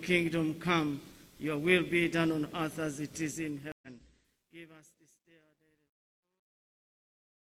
kingdom come, your will be done on earth as it is in heaven. Give us this day our daily food, and forgive